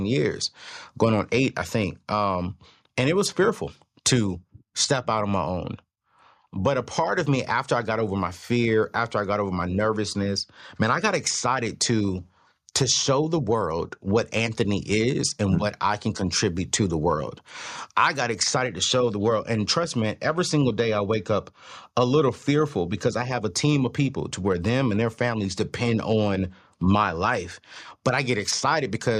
years, going on eight, I think. Um, and it was fearful to step out on my own. But a part of me, after I got over my fear, after I got over my nervousness, man, I got excited to to show the world what Anthony is and mm. what I can contribute to the world. I got excited to show the world. And trust me, every single day I wake up a little fearful because I have a team of people to where them and their families depend on my life. But I get excited because